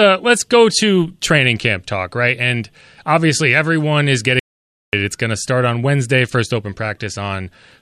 uh, let's go to training camp talk, right? And obviously, everyone is getting It's going to start on Wednesday. First open practice on